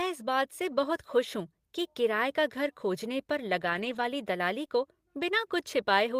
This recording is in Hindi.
इस बात से बहुत खुश हूँ कि किराये का घर खोजने पर लगाने वाली दलाली को बिना कुछ छिपाए हुए